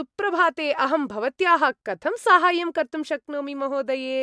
सुप्रभाते अहं भवत्याः कथं साहाय्यं कर्तुं शक्नोमि, महोदये?